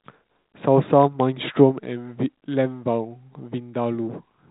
Salsa Minestrone and Vin Lamb Vindaloo